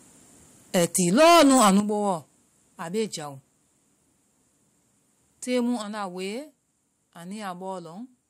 Ai ti l. o nu, anu boɔ. A be jao. Te mu anda we anu ya bɔ lɔŋ,